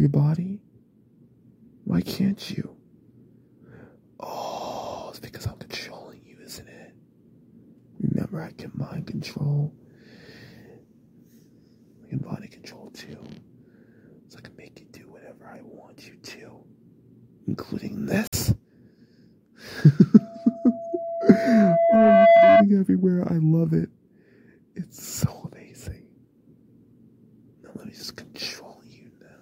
your body? Why can't you? Oh, it's because I'm controlling you, isn't it? Remember, I can mind control. I can body control too. So I can make you do whatever I want you to, including this.